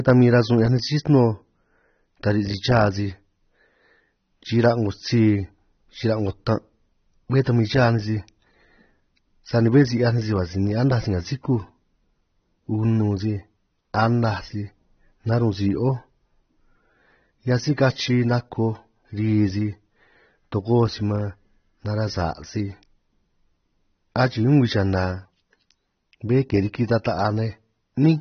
ta min rasun 'hiaj nej sí sno'o, ta ri' sij cha sij chira''ngo tsi chira' 'ngo ttan', bé ta min cha nej sij sani bé si 'hiaj nej sij si ba' sinin anaj sij nga sikúj, unun sij anaj sij narún sij hio'ó, hiaj si kachi nakoj ri sij togó sij man nara' sa' sij, achii ñún ngwii chana bé ke riki ta taaj nej 'nín